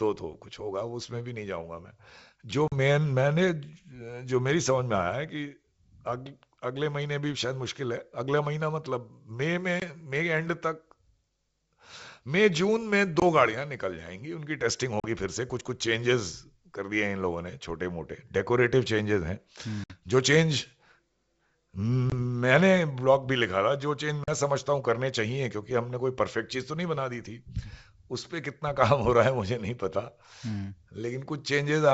दो तो कुछ होगा वो उसमें भी नहीं जाऊंगा मैं जो मेन मैंने जो मेरी समझ में आया है कि अगले महीने भी शायद मुश्किल है अगला महीना मतलब मई में मई एंड तक मई जून में दो गाड़ियां निकल जाएंगी उनकी टेस्टिंग होगी फिर से कुछ कुछ चेंजेस कर दिए हैं इन लोगों ने छोटे मोटे डेकोरेटिव चेंजेस हैं हम्म। जो चेंज मैंने ब्लॉग भी लिखा था जो चेंज मैं समझता हूँ करने चाहिए क्योंकि हमने कोई परफेक्ट चीज़ तो नहीं बना दी थी उस पर कितना काम हो रहा है मुझे नहीं पता हम्म। लेकिन कुछ चेंजेस